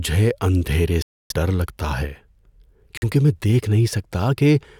مجھے اندھیرے ڈر لگتا ہے کیونکہ میں دیکھ نہیں سکتا کہ